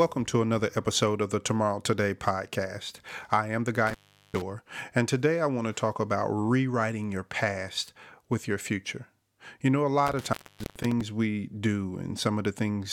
welcome to another episode of the Tomorrow Today podcast. I am the guy door, and today I want to talk about rewriting your past with your future. You know, a lot things we do and some of the things,